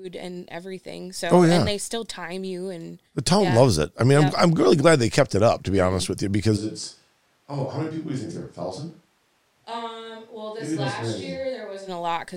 and everything. So oh, yeah. and they still time you and the town yeah. loves it. I mean, yeah. I'm I'm really glad they kept it up. To be honest with you, because it's oh, how many people do you think there? A thousand. Um. Well, this Maybe last year there wasn't a lot because